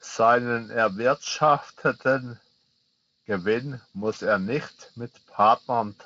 Seinen erwirtschafteten Gewinn muss er nicht mit Partnern